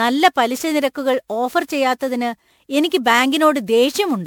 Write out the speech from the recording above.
നല്ല പലിശ നിരക്കുകൾ ഓഫര്‍ ചെയ്യാത്തതിന് എനിക്ക് ബാങ്കിനോട് ദേഷ്യമുണ്ട്.